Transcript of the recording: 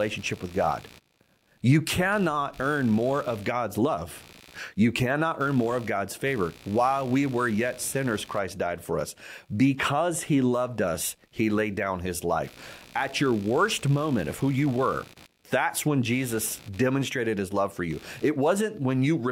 relationship with God. You cannot earn more of God's love. You cannot earn more of God's favor. While we were yet sinners, Christ died for us. Because he loved us, he laid down his life. At your worst moment of who you were, that's when Jesus demonstrated his love for you. It wasn't when you